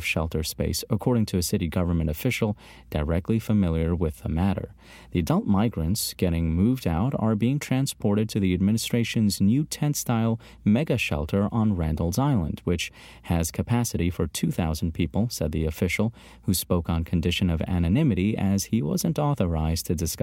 shelter space, according to a city government official directly familiar with the matter. The adult migrants getting moved out are being transported to the administration's new tent style mega shelter on Randall's Island, which has capacity for 2,000 people, said the official who spoke on condition of anonymity as he wasn't authorized to discuss